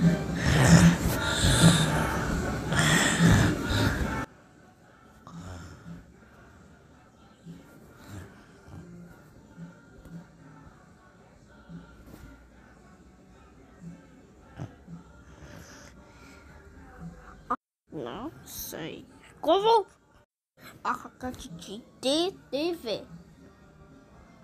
Não sei. Como? de TV.